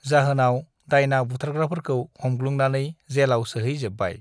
जाहोनाव दायना बुथारग्राफोरखौ हमग्लुंनानै जेलआव सोहै जोब्बाय